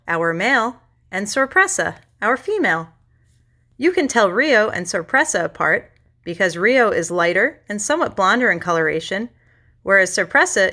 our male, and Sorpresa, our female. You can tell Rio and Sorpresa apart because Rio is lighter and somewhat blonder in coloration, whereas Sorpresa